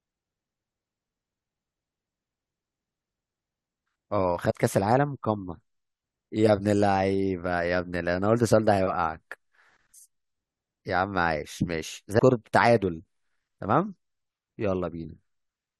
اه خد كاس العالم كم مره يا ابن اللعيبه يا ابن اللعيبه انا قلت السؤال ده هيوقعك يا عم عايش ماشي زي السكور تعادل تمام يلا بينا